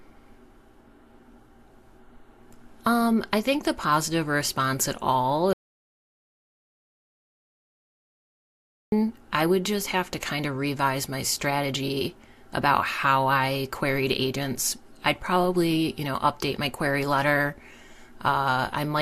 Um, I think the positive response at all one. I would just have to kind of revise my strategy about how I queried agents. I'd probably, you know, update my query letter Uh, I might